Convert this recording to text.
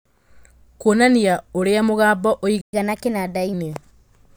kuonania ũrĩa mũgambo ũigana kinandaini